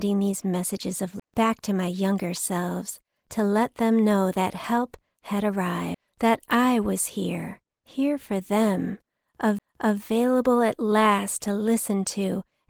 these messages of back to my younger selves to let them know that help had arrived, that I was here, here for them, available at last to listen to